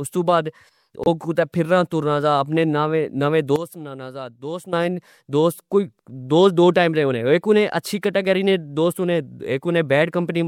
استو بعد او اتھہ پھرنا سا اپنے نوے دوست بنانا سا دوست بنائے <>دوست دو کیٹاگری نے ہونے اک ہونے اچھی کیٹاگری نے دوست ہونے اک ہونے بیڈ کمپنی